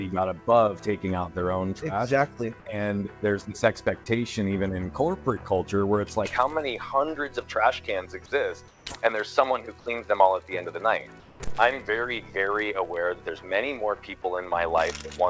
got above taking out their own trash. Exactly. And there's this expectation even in corporate culture where it's like how many hundreds of trash cans exist and there's someone who cleans them all at the end of the night. I'm very, very aware that there's many more people in my life that want